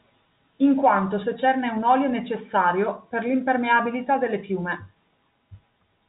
In quanto secerne un olio necessario per l'impermeabilità delle piume.